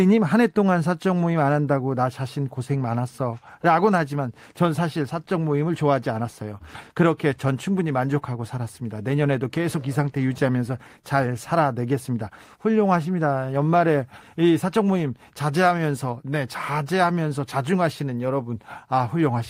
한 해 동안 사적 모임 안 한다고 나 자신 고생 많았어 라고는 하지만 전 사실 사적 모임을 좋아하지 않았어요. 그렇게 전 충분히 만족하고 살았습니다. 내년에도 계속 이 상태 유지하면서 잘 살아내겠습니다. 훌륭하십니다. 연말에 이 사적 모임 자제하면서 네 자제하면서 자중하시는 여러분 아 훌륭하십니다.